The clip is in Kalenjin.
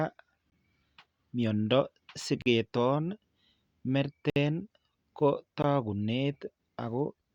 myondap Singeton merten ko taakunet ak